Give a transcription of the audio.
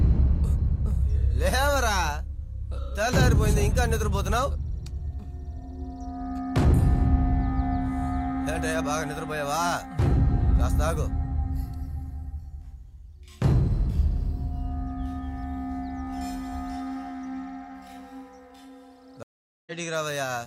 పోతున్నావు ఏంటయ్యా బాగా నిద్రపోయావా కాస్త ఆగు బయటికి రావయ్యా